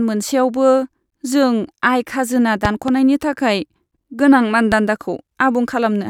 मोनसेयावबो, जों आय खाजोना दानख'नायनि थाखाय गोनां मानदान्दाखौ आबुं खालामनो